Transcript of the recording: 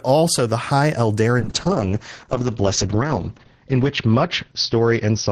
also the high Eldarin tongue of the Blessed Realm, in which much story and